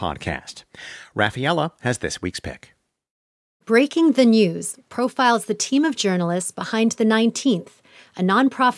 Podcast. Raphaela has this week's pick. Breaking the News profiles the team of journalists behind The 19th, a nonprofit